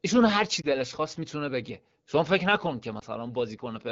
ایشون هر چی دلش خواست میتونه بگه شما فکر نکن که مثلا بازیکن